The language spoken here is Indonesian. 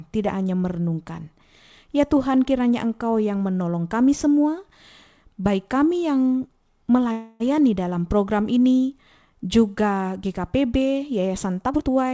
tidak hanya merenungkan. Ya Tuhan, kiranya Engkau yang menolong kami semua, baik kami yang melayani dalam program ini, juga GKPB, Yayasan Tabur Tuai,